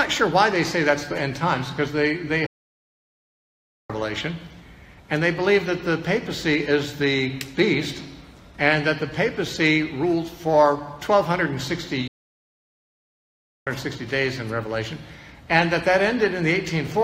not sure why they say that's the end times, because they, they Revelation, and they believe that the papacy is the beast, and that the papacy ruled for 1,260 1,260 days in Revelation, and that that ended in the 1840s.